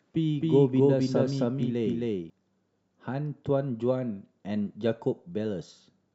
P Govindasamy Pillai Han Tan Juan and Jacob Ballas